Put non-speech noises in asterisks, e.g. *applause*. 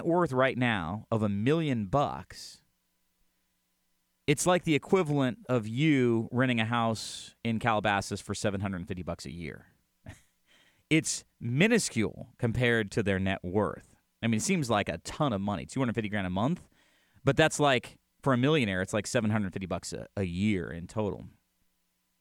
worth right now of a million bucks, it's like the equivalent of you renting a house in Calabasas for 750 bucks a year. *laughs* it's minuscule compared to their net worth. I mean, it seems like a ton of money, 250 grand a month, but that's like for a millionaire, it's like 750 bucks a, a year in total.